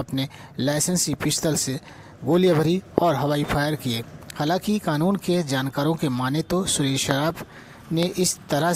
अपने लाइसेंसी पिस्तल से गोलियां भरी और हवाई फायर किए हालांकि कानून के जानकारों के माने तो सुनील शराब ने इस तरह